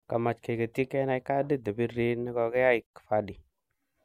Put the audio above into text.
kamach kegetyi kenai kadit nepirir negagigae Verdy